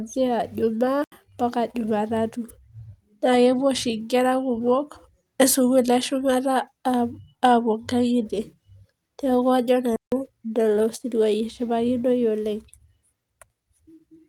jumaa ompaka juma tatu naa kepuo oshi inkera kumok esukul eshumata apuo inkang'itie neeku kajo nanu lelo sirui eshipakinoi oleng'.